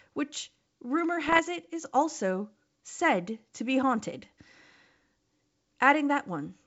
which, rumor has it, is also said to be haunted. Adding that one